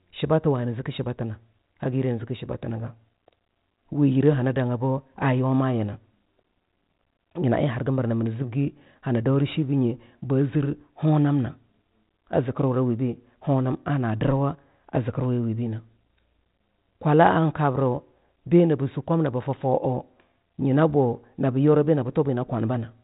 shibata wa nii ziki shibati na hagin yireyi hani ziki shibatini ga we yire hani anga bu a yawama yina en hargi mirna mirzibgi hani dauri shibinyi ba zir honamna a zikiriwurawibe honam ana dirwa a zikirwarawibinekwala an kabra bi naba sukwam nab fii faa nyina bo nab yuribi nab tu bii nyina bu kwan bana